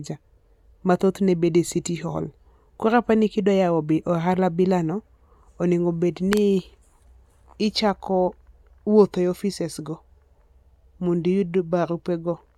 ma thoth ne bedo e city hall. Koro apani ki idwa yawo ohala bila no onego bed ni ichako wuothe e offices go mondo iyud barupe go.